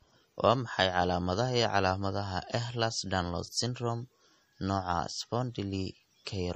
Waa maxay calaamadaha iyo calaamadaha Ehlers Danlos syndrome, nooca